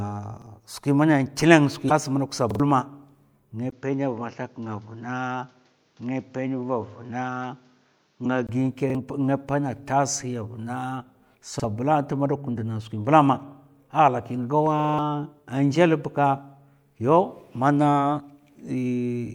skwi mana tlèng skwin mblas dok sabl ma. Nga pèn mathak nga a vna, nga pèn va vna, nga pèn tas hi a vna sabla nt in ndna skwin mbla ma a halaki ngawa zhèl bka yaw, mana è